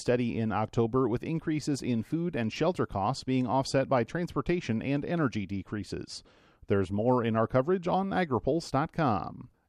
steady in October, with increases in food and shelter costs being offset by transportation and energy decreases. There's more in our coverage on agripulse.com.